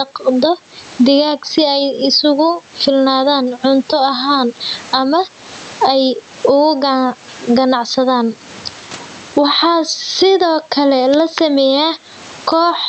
lodaqdo digag si ay isugufilnadan cunto ahaan ama ay ugaganacsadan. Waxaa sidokale lasameyaah koox